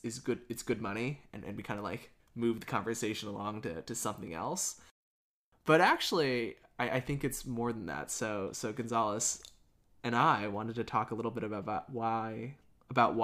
is good it's good money and, and we kind of like move the conversation along to, to something else. But actually, I, I think it's more than that. So so Gonzalez and I wanted to talk a little bit about why about